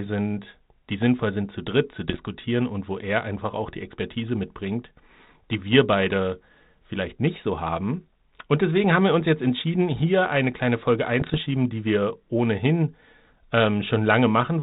sind, die sinnvoll sind, zu dritt zu diskutieren und wo er einfach auch die Expertise mitbringt, die wir beide vielleicht nicht so haben. Und deswegen haben wir uns jetzt entschieden, hier eine kleine Folge einzuschieben, die wir ohnehin ähm, schon lange machen